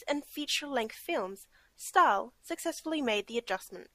and feature-length films, Stahl successfully made the adjustment.